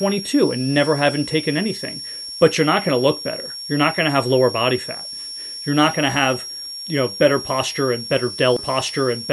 22 and never having taken anything. But you're not going to look better. You're not going to have lower body fat. You're not going to have you know better posture and better posture and